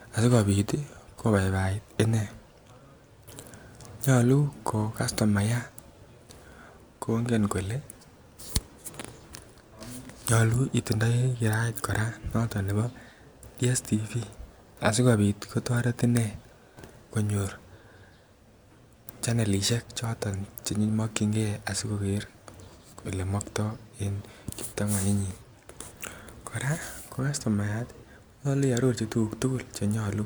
asikopit ii kobaibait inee. Nyoluu ko customayat kongen kole nyoluu itindoi kirait kora noton nebo DStv asikopit kotoret inee konyor chanelishek choton che kimokyin gee asi koger ole mokto en kiptongonyit nyin, koraa ko customayat konyoluu iirorji tuguk tugul che nyoluu